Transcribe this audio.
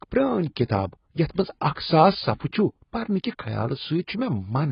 پرٲنۍ کتاب یتھ منٛز اکھ ساس صفحہٕ چھ، پرنہٕ کہ خیالہٕ سۭتۍ چھ مےٚ من